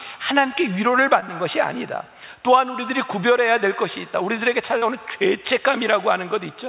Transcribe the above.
하나님께 위로를 받는 것이 아니다. 또한 우리들이 구별해야 될 것이 있다. 우리들에게 찾아오는 죄책감이라고 하는 것 있죠.